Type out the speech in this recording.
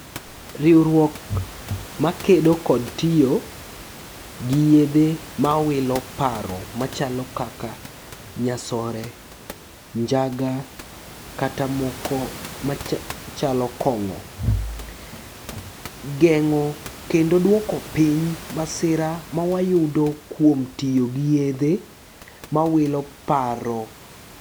Riwruok makedo kod tiyo gi yedhe mawilo paro machalo kaka nyasore, njaga kata moko machalo kong'o. Geng'o kendo duoko piny masira mawayudo kuom tiyo gi yedhe mawilo paro